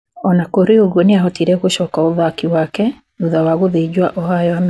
Ona kũrĩ uguo nĩahotire gũcoka uthaki wake thutha wa gũthĩnjwa Ohio